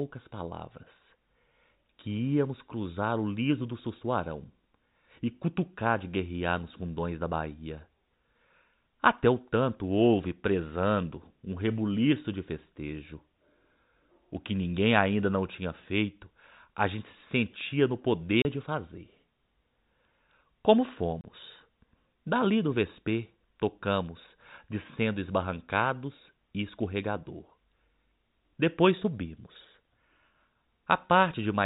poucas palavras, que íamos cruzar o liso do Sussuarão e cutucar de guerrear nos fundões da Bahia. Até o tanto houve, prezando, um rebuliço de festejo. O que ninguém ainda não tinha feito, a gente se sentia no poder de fazer. Como fomos? Dali do Vespê, tocamos, descendo esbarrancados e escorregador. Depois subimos. A parte de mais